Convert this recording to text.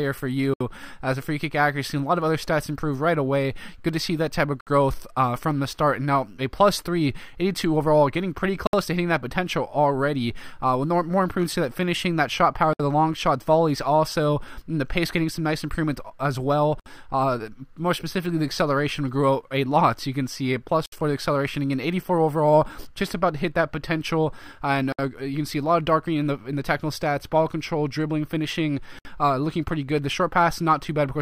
for you as a free kick accuracy. And a lot of other stats improve right away. Good to see that type of growth uh, from the start. now a plus three, 82 overall, getting pretty close to hitting that potential already. Uh, with more, more improvements to that finishing, that shot power, the long shots, volleys also, and the pace getting some nice improvements as well. Uh, more specifically, the acceleration grew a lot. So you can see a plus for the acceleration again, 84 overall, just about to hit that potential. And uh, you can see a lot of darkening in the in the technical stats, ball control, dribbling, finishing, uh, looking pretty good. The short pass not too bad, of